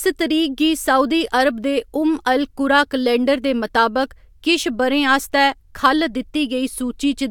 तरीक गी Saudi Arab दे उम्म अल कुरा कैलेंडर दे मताबक किश ब'रें आस्तै ख'ल्ल दित्ती गेई सूची च